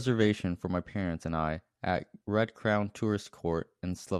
reservation for my parents and I at Red Crown Tourist Court in